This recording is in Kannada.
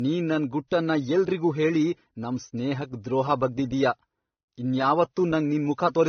ನೀನ್ ನನ್ ಗುಟ್ಟನ್ನ ಎಲ್ರಿಗೂ ಹೇಳಿ ನಮ್ ಸ್ನೇಹಕ್ ದ್ರೋಹ ಬಗ್ದಿದ್ಯಾ, ಇನ್ಯಾವತ್ತೂ ನಂಗ್ ನಿನ್ ಮುಖ